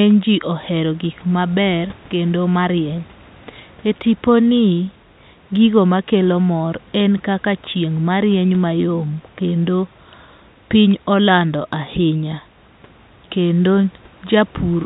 ng'eny ji ohero gik maber kendo marieny. E tipo ni, gigo makelo mor en kaka chieng' marieny mayom kendo piny olando ahinya. Kendo japur